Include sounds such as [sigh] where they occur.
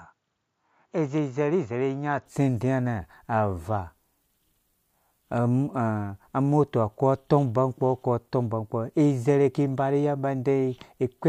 izi izerhi izerhe inya utsindiya nɛ̃ awu avaa [hesitation] amoto akɔɔ atɔg bang kpɔ akɔɔ tɔng ubang kpɔɔ izerhe iki iba ru iya inba ideyiwe ikwere